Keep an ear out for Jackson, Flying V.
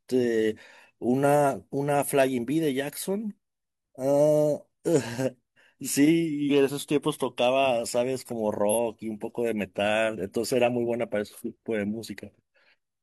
este una, una Flying V de Jackson. Ah, sí, y en esos tiempos tocaba, sabes, como rock y un poco de metal. Entonces era muy buena para ese tipo de música.